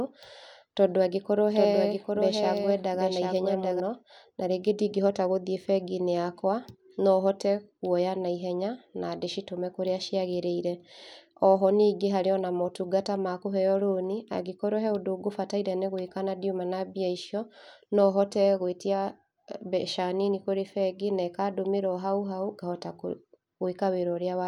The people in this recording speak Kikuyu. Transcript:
tondũ angĩkorwo he mbeca ngwendaga na henya mũno na rĩngĩ ndingĩhota gũkinya bengi-inĩ yakwa no hote kwoya naihenya na ndĩcitume kũrĩa ciagĩrĩire. Oho ningĩ harĩo na motungata ma kũheo loan, angĩkorwo hena maũndũ ngũbataire nĩ gwĩka na ndiuma na mbia icio no hote gwĩtia mbeca nini kũrĩ bengi na ĩkandũmĩra o hau hau ngahota kũ gwĩka wĩra ũrĩa